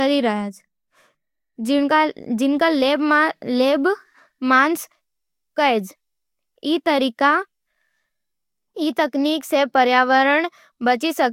कारी रेयाज़। ई मांस बिना जानवर कटे तैयार होवे। कुछ लोग कहें कि ई से पर्यावरण को फायदा